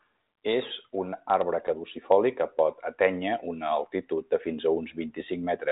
És un arbre caducifoli que pot atènyer una altitud de fins a uns vint-i-cinc metres.